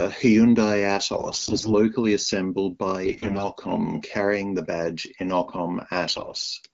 Hyundai Atos is locally assembled by Inokom carrying the badge Inokom Atos.